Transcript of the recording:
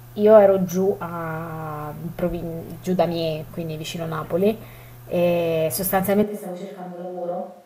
io ero giù, a, in provin- giù da Mie, quindi vicino Napoli, e sostanzialmente stavo cercando lavoro